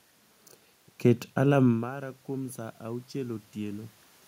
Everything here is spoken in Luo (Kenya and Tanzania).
Ket alarm mara kuom saa auchiel otieno